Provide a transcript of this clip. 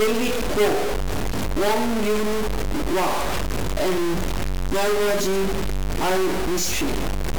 David Kwo Wong Yoon Wah and Navroji R Mistri